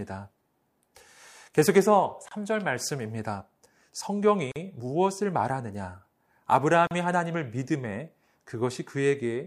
계속해서 3절 말씀입니다. 성경이 무엇을 말하느냐? 아브라함이 하나님을 믿음에 그것이 그에게